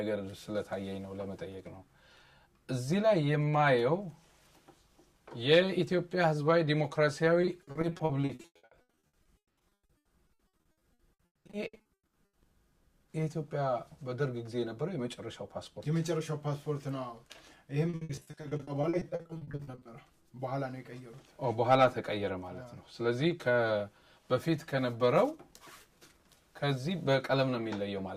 ነገር ስለታየኝ ነው ለመጠየቅ ነው። እዚህ ላይ የማየው የኢትዮጵያ ሕዝባዊ ዲሞክራሲያዊ ሪፐብሊክ ይላል ይሄ የኢትዮጵያ በደርግ ጊዜ የነበረው የመጨረሻው ፓስፖርት የመጨረሻው ፓስፖርት ነው። ይህም መንግስት ከገባ በኋላ ይጠቀሙበት ነበረ። በኋላ ነው የቀየሩት። በኋላ ተቀየረ ማለት ነው። ስለዚህ በፊት ከነበረው ከዚህ በቀለም ነው የሚለየው